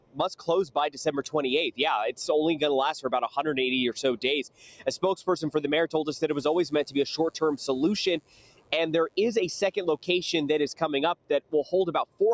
must close by December 28th. Yeah, it's only going to last for about 180 or so days. A spokesperson for the mayor told us that it was always meant to be a short-term solution, and there is a second location that is coming up that will hold about